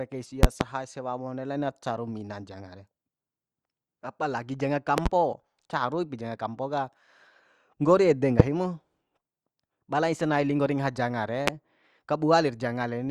kai sia saha ese wawon de laina caru minan janga re apa lagi janga kampo caru ipi janga kampo ka nggori ede nggahi mu bala ai sanai nggori ngaha janga re kabua lir janga reni